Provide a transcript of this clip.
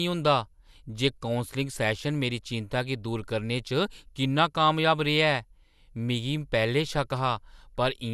होंदा जे counselling session मेरी चिंता गी दूर करने च किन्ना कामयाब रेहा ऐ। मिगी पैह्‌लें शक्क हा, पर